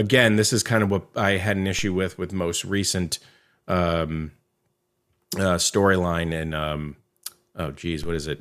again, this is kind of what I had an issue with with most recent um, uh, storyline and um, oh geez, what is it?